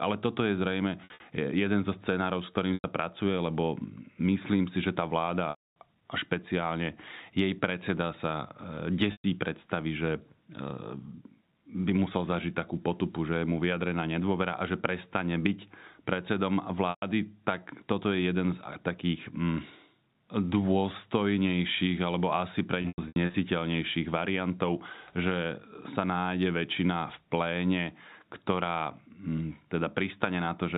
ale toto je zrejme jeden zo scenárov, s ktorým sa pracuje, lebo myslím si, že tá vláda a špeciálne jej predseda sa e, desí predstavy, že e, by musel zažiť takú potupu, že je mu vyjadrená nedôvera a že prestane byť predsedom vlády, tak toto je jeden z takých... Mm, dôstojnejších alebo asi pre neho znesiteľnejších variantov, že sa nájde väčšina v pléne, ktorá hm, teda pristane na to, že